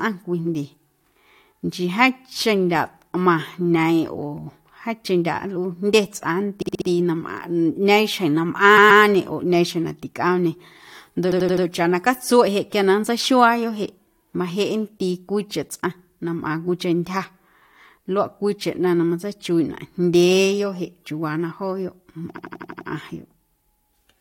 nntsꞌaⁿ cwii ndye nchii jeeⁿcheⁿ ndyaꞌ tꞌmaⁿ jneeⁿꞌeⁿ oo jeeⁿcheⁿ ndyaꞌ nlꞌuu jndye tsꞌaⁿ na nndii na mꞌaaⁿ ꞌñeeⁿxjeⁿ na mꞌaaⁿñe oo ꞌñeeⁿxjeⁿ na ticꞌoomñe ndoꞌ chaꞌ na catsueꞌ jeꞌ quia na nntseixuaayoꞌ jeꞌ majeꞌ nndii cwiicheⁿ tsꞌaⁿ na mꞌaaⁿ cwiicheⁿ ntyja luaꞌ cwiicheⁿ na matseichuiiꞌnaꞌ jndyeeyoꞌ jeꞌ chiuuwaa na jooyoꞌ mꞌaⁿyoꞌ.